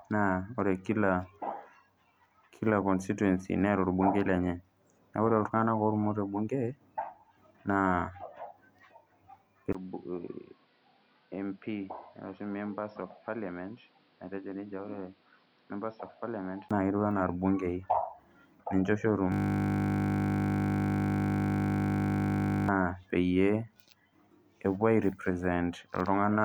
naa ore kila constituency neeta bungei lenye, naaku ore taata bunge naa empii ashu members of parliament naa ketiu anaa ilbungei niche oshi ootumo naa peyie epuo airipresent iltunganak